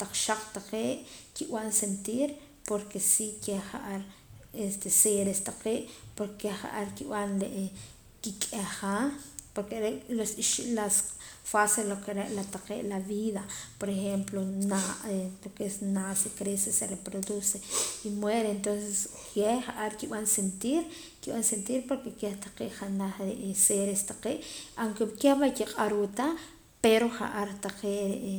taq xaq taqee' nkib'an sentir porke kieh ja'ar este seres taqee' porke kieh ja'ar nkib'an kik'eja porke re' los ixim las face la ke re' la taqee' la vida por ejemplo lo kes nace crece y se reproduce y muere entonce kieh ja'ar nkib'an sentir nkib'an sentir porke kieh taqee' je' janaj seres taqee' aunque kieh man kiq'arwa ta pero ja'ar taqee'